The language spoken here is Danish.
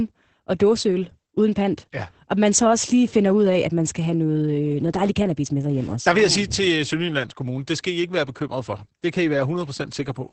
og dåseøl uden pant, ja. og man så også lige finder ud af, at man skal have noget, øh, noget dejlig cannabis med sig hjem også. Der vil jeg sige til Sønderjyllands Kommune, det skal I ikke være bekymret for. Det kan I være 100% sikre på.